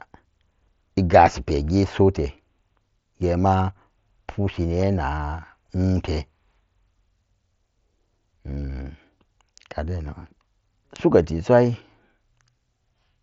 i'gashipegi isote gema pushinena nwunte kade i'nagan sugateso ai